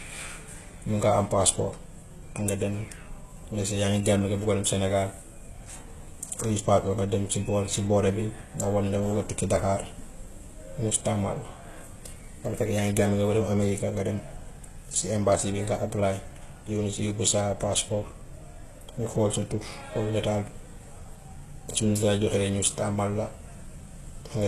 mun ngaa am passport pour nga dem, su nekkee yaa ngi gambie nga bugg a dem sénégal nga use passport nga dem si nga wan nga bugga tukki dakar walla fekk yaa ngi gambie nga bugga dem america nga dem si embassy bi nga apply yónni si yóbbu sa passport ñu xool sa tur, xool état bi su ñu la joxee ñu stamp la nga